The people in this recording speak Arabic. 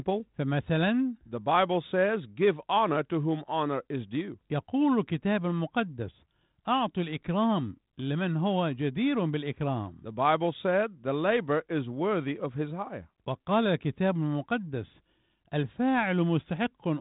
فمثلا The Bible says give honor to whom honor is due. يقول الكتاب المقدس أعطوا الإكرام لمن هو جدير بالإكرام. The Bible said the labor is worthy of his hire. وقال الكتاب المقدس الفاعل مستحق